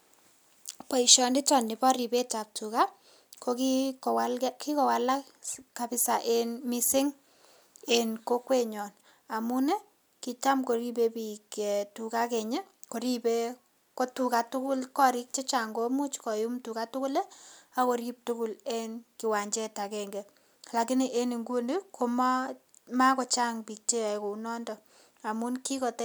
Boisionito nibo ripet ab tuga ko kigowalak kapiisa mising en kokwenyon amun kitam koripe biik tuga keny koripe ko tuga tugul. Korik chechang komuch koyum tuga tugul ak korib tugul en kiwanjet agenge. Lakini en nguni komagochang biik che yoe kounondon amun